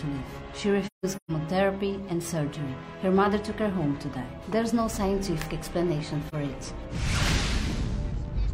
live. She refused chemotherapy and surgery. Her mother took her home to die. There's no scientific explanation for it.